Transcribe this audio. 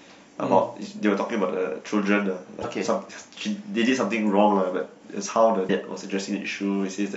about it's they were talking about the children uh like some she she did something wrong lah but it's how the dad was addressing the issue it says